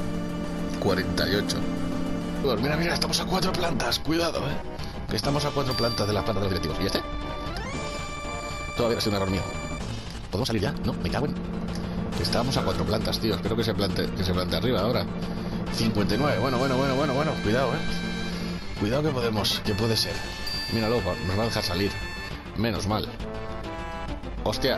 48. Pues mira, mira, estamos a cuatro plantas. Cuidado, eh. Que estamos a cuatro plantas de las plantas de los directivos. ¿Y este? Todavía ha sido un error mío. ¿Podemos salir ya? No, me cago en... Estábamos a cuatro plantas, tío. Espero que se plante, que se plante arriba ahora. 59. Bueno, bueno, bueno, bueno, bueno. Cuidado, eh. Cuidado que podemos, que puede ser. Míralo, nos va a dejar salir. Menos mal. Hostia,